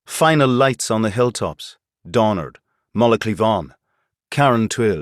Final lights on the hilltops, Donard, Mullaghcleevaun, Carrauntoohil.